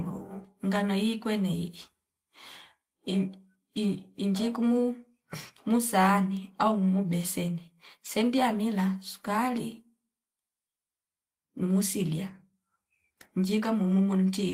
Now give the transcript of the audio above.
ngano ikwene iin- ii- iinjikumu musani au muu beseni sendi amila sukari mumusilia njika muumo njii